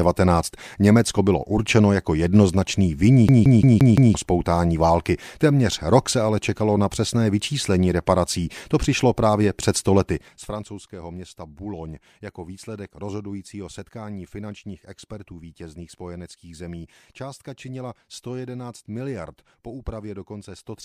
Německo bylo určeno jako jednoznačný viník rozpoutání války. Téměř rok se ale čekalo na přesné vyčíslení reparací. To přišlo právě před stolety z francouzského města Buloň jako výsledek rozhodujícího setkání finančních expertů vítězných spojeneckých zemí. Částka činila 111 miliard, po úpravě dokonce